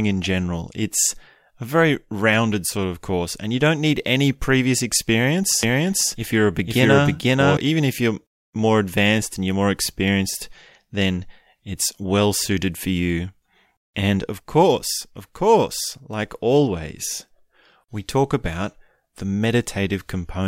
in general. It's a very rounded sort of course, and you don't need any previous experience. If you're a beginner, or even if you're more advanced and you're more experienced, then it's well suited for you. And of course, of course, like always, we talk about the meditative component.